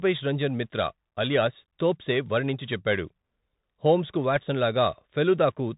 తోపేష్ రంజన్ మిత్రా అలియాస్ తోప్సే వర్ణించి చెప్పాడు, హోమ్స్కు వాట్సన్ లాగా ఫెలూదాకు